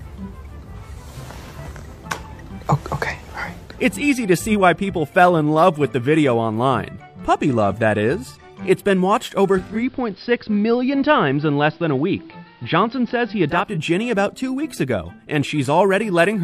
Oh, okay, all right. It's easy to see why people fell in love with the video online. Puppy love, that is. It's been watched over 3.6 million times in less than a week. Johnson says he adopted Ginny about two weeks ago, and she's already letting